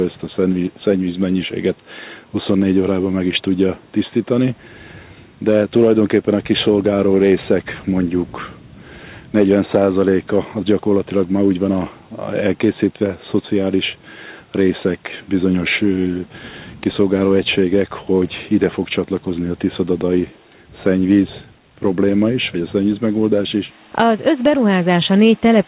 ezt a szennyvíz mennyiséget 24 órában meg is tudja tisztítani, de tulajdonképpen a kisolgáró részek mondjuk 40%-a az gyakorlatilag már úgy van a, a elkészítve szociális részek, bizonyos kiszolgáló egységek, hogy ide fog csatlakozni a tiszadadai szennyvíz probléma is, vagy a szennyvíz megoldás is. Az a négy